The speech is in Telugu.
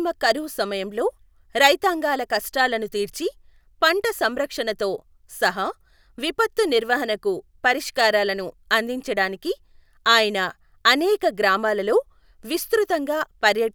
కరువు సమయంలో, రైతాంగాల కష్టాలను తీర్చి, పంట సంరక్షణతో సహా విపత్తు నిర్వహణకు పరిష్కారాలను అందించడానికి ఆయన అనేక గ్రామాలలో విస్తృతంగా